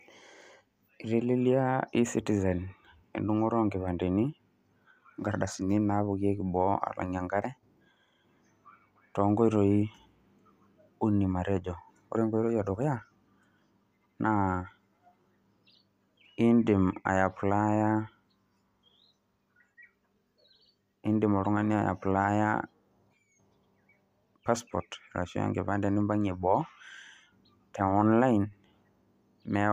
Itelelelia e-Citizen endung'oto oo nkipandeni, inkardasini naapuoyieki boo alang'ie enkare too nkoitoi uni matejo. Ore enkoitoi e dukuya naa iindim aiaplaya iindim oltung'ani aipplaiya passport ashu enkipande nimpang'ie boo te online mee